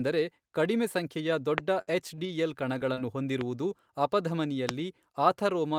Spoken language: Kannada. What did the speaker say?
ಕಡಿಮೆ ಸಂಖ್ಯೆಯ ದೊಡ್ಡ ಎಚ್ ಡಿಎಲ್ ಕಣಗಳನ್ನು ಹೊಂದಿರುವುದು ಅಪಧಮನಿಯಲ್ಲಿ ಆಥರೋಮಾ